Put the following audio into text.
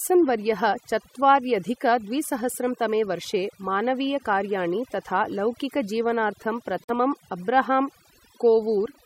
हासन् वर्यः चत्वार्यधिक द्विसहस्रं तमे वर्षे मानवीयकार्याणि तथा लौकिकजीवनार्थं प्रथमम् अब्राहम् कोवूर्